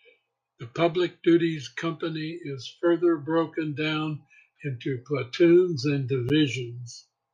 The Public Duties Company is further broken down into platoons and divisions.